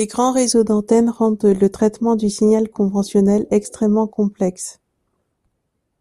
Les grands réseaux d'antennes rendent le traitement du signal conventionnel extrêmement complexe.